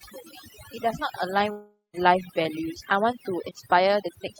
to me it does not align life values I want to inspire the next